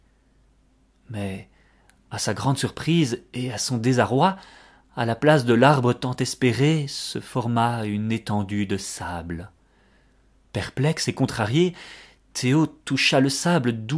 Mais à sa grande surprise et à son désarroi, à la place de l'arbre tant espéré se forma une étendue de sable. Perplexe et contrarié, Théo toucha le sable doux